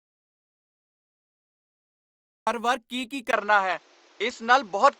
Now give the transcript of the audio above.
ਹਰ ਵਾਰ ਕਿ ਕੀ ਕਰਨਾ ਹੈ। ਇਸ ਨਾਲ ਬਹੁਤ